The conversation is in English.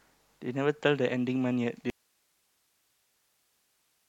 they never tell the ending month yet they